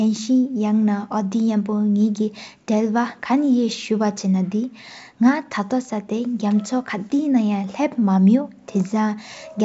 ནག་ཁན་ཐེ་སི་ཡ་ན་ཨོ་དེ་ནམ་པོ། ནག་དལ་བ་ཀན་ཧེ་སུ་བ་སུ་ན་དེ། ནག་ཐ་ཐུབ་སང་གམཆོ་ཁ་ཏི་ན་ཡ། ལབ་དམེ་ཡོ་དེ་སང་ནག་ལོ་གམཆོ།